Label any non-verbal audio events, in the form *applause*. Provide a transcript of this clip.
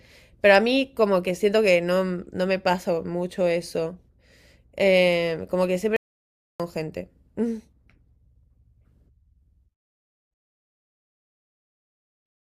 pero a mí como que siento que no, no me pasa mucho eso. Eh, como que siempre con gente. *laughs*